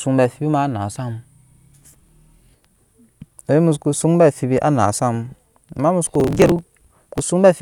son be amfibi ma anaa sam ko mu skoson be amfibi anaa sam ama musoko we ogyevo musoko san be amfibisa